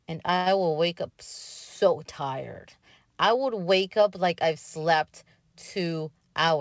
And I will wake up so tired. I would wake up like I've slept two hours.